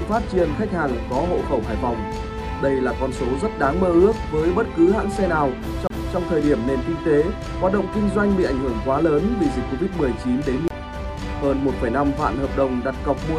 VinFast chiên khách hàng có hộ khẩu Hải Phòng. Đây là con số rất đáng mơ ước với bất cứ hãng xe nào trong thời điểm nền kinh tế, hoạt động kinh doanh bị ảnh hưởng quá lớn vì dịch Covid-19 đến như Hơn 1,5 vạn hợp đồng đặt cọc mua